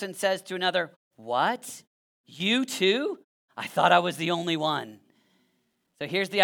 says to another, What? You too? I thought I was the only one. So here's the